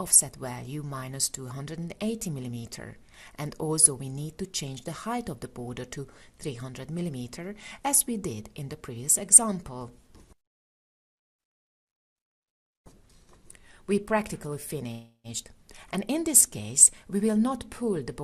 offset value minus 280 mm and also we need to change the height of the border to 300 mm as we did in the previous example. We practically finished and in this case we will not pull the